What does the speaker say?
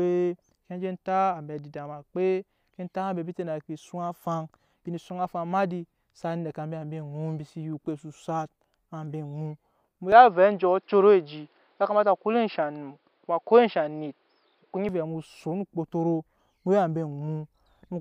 okpe ke je tap ambe adida ma okpe ke tap mbe bete na ka je suŋ afaŋ embi neen suŋ afaŋ emadi sa nɛka ambe eŋuɔ mbi se ya okpe so sat em'ambe eŋu mu ya avɛ enjɔ á coro eji yakamata ko enshɛ onum ko enshɛ onetmu o nyi vɛɛ mu son okpotoro mu ya ambe eŋu mu